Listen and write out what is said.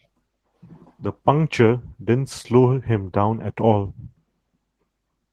The puncture didn't slow him down at all.